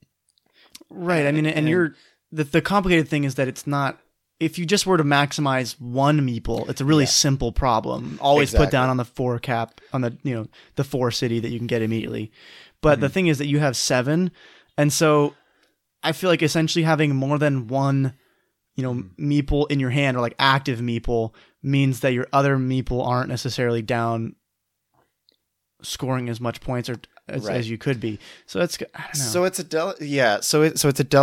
Right. I mean, and, and you're the, the complicated thing is that it's not if you just were to maximize one meeple, it's a really yeah. simple problem. Always exactly. put down on the four cap on the you know the four city that you can get immediately. But mm-hmm. the thing is that you have seven, and so I feel like essentially having more than one, you know, mm. meeple in your hand or like active meeple means that your other meeple aren't necessarily down scoring as much points or as, right. as you could be. So it's so it's a del- yeah so it, so it's a